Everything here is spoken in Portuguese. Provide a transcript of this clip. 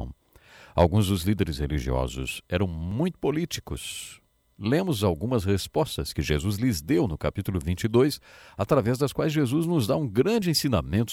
Alguns dos líderes religiosos eram muito políticos, lemos algumas respostas que Jesus lhes deu no capítulo 22, através das quais Jesus nos dá um grande ensinamento